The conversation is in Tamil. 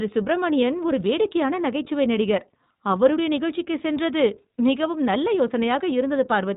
சுப்ரமணியன் ஒரு வேடிக்கையான நகைச்சுவை நடிகர். அவருடைய நிகழ்ச்சிக்கு சென்றது மிகவும் நல்ல யோசனையாக இருந்தது பார்வதி.